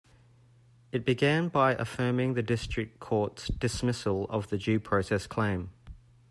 It began by affirming the District Court's dismissal of the Due Process claim.